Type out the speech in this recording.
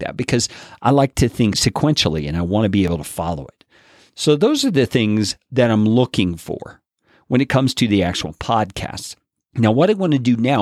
that because I like to think sequentially and I want to be able to follow it. So those are the things that I'm looking for when it comes to the actual podcasts. Now, what I want to do now